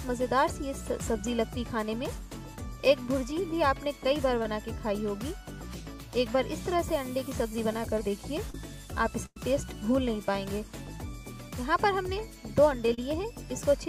मज़ेदार सी ये सब्ज़ी लगती खाने में एक भुर्जी भी आपने कई बार बना के खाई होगी एक बार इस तरह से अंडे की सब्ज़ी बना कर देखिए आप इसका टेस्ट भूल नहीं पाएंगे यहाँ पर हमने दो अंडे लिए हैं इसको अच्छी